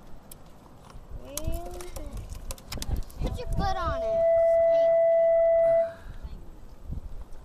Put your foot on it.